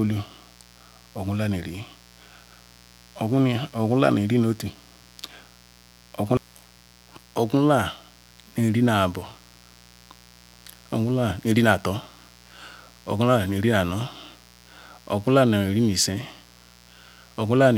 folu ogwuleru nu riz ogwuleru nu riz nwoto ogwuleru nu riz na abo ogwuleru nu riz na ato ogwuleru nu riz na ano ogwuleru nu riz nu esie ogwuleru